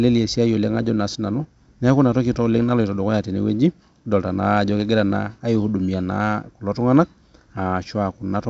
netelelia esiai neeku ena toki naloito dukuya tenewueji kidolita Ajo kegirai aidumia Kuna